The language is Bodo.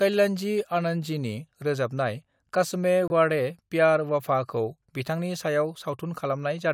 कल्याणजी-आनंदजीनि रोजाबनाय 'कस्मे वाड़े प्यार वफा'खौ बिथांनि सायाव सावथुन खालामनाय